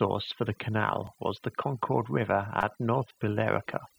source for the canal was the Concord River at North Billerica.